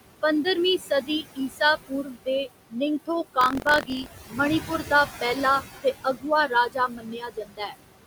पंदरमीं सदी ईसा पूर्व दे निंगथौ कांगबा गी मणिपुर दा पैह्‌‌ला ते अगुआ राजा मन्नेआ जंदा